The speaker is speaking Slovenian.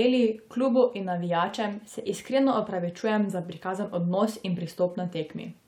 klubu in navijačem se iskreno opravičujem za prikazan odnos in pristop na tekmi.